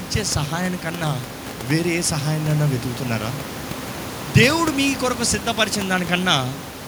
ఇచ్చే సహాయానికన్నా వేరే ఏ సహాయాన్నైనా వెతుకుతున్నారా దేవుడు మీ కొరకు సిద్ధపరిచిన దానికన్నా